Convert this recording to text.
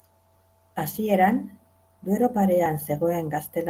Hasieran, Duero parean zegoen Gaztelako